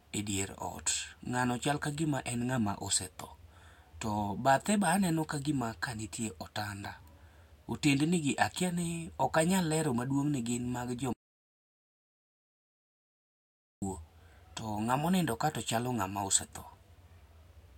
e dier ot .Ng'ano chal kagima osetho to bathe baneno ka gima ka nitie otanda. Otendnigi akia ni ok anyal aler maduong' ni gin mag joma tuo. To ng'amo nindo ka to chalo ng'ama osetho.